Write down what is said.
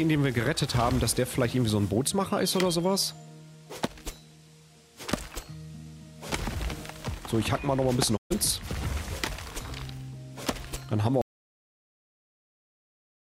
den, den wir gerettet haben, dass der vielleicht irgendwie so ein Bootsmacher ist oder sowas. So, ich hack mal nochmal ein bisschen Holz. Dann haben wir